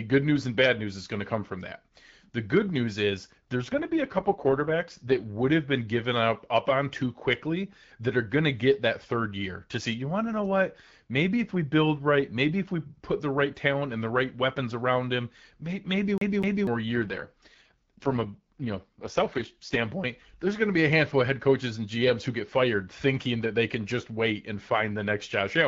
good news and bad news that's going to come from that. The good news is there's going to be a couple quarterbacks that would have been given up, up on too quickly that are going to get that third year to see, you want to know what? Maybe if we build right, maybe if we put the right talent and the right weapons around him, may, maybe more year there. From a you know a selfish standpoint, there's going to be a handful of head coaches and GMs who get fired thinking that they can just wait and find the next Josh